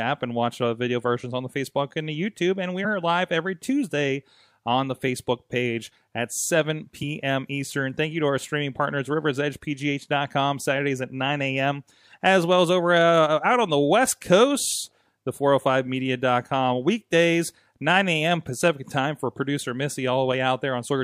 app and watch uh, video versions on the Facebook and the YouTube. And we are live every Tuesday on the Facebook page at 7 p.m. Eastern. Thank you to our streaming partners, riversedgepgh.com, Saturdays at 9 a.m., as well as over uh, out on the West Coast, the405media.com, weekdays 9 a.m. Pacific time for producer Missy all the way out there on Sorgatron